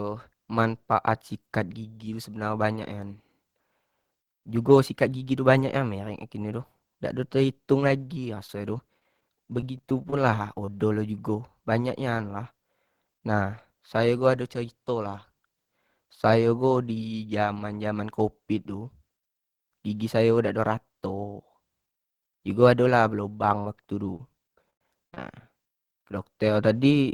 manfaat sikat gigi sebenar nyo tu banyak nian jugo sikat tu banyak nian merk nyo tun dak ado tehitung lagi, begitu lah odol tu dak ado terhitung lagi, sayo ko ado cerito lah, sayo ko di jambi, zaman-zaman covid dulu tu gigi sayo dak do rato jugo adolah belubang waktu tu nah dokter tadi